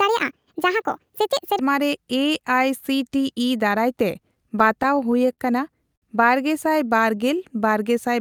ᱫᱟᱲᱮᱭᱟᱜᱼᱟ ᱡᱟᱦᱟᱸᱠᱚ ᱥᱮᱪᱮᱫ ᱥᱮᱨᱢᱟᱨᱮ A I C T E ᱫᱟᱨᱟᱭᱛᱮ ᱵᱟᱛᱟᱣ ᱦᱩᱭ ᱟᱠᱟᱱᱟ ᱵᱟᱨᱜᱮᱥᱟᱭ ᱵᱟᱨᱜᱮᱞ ᱼᱵᱟᱨᱜᱮᱥᱟᱭ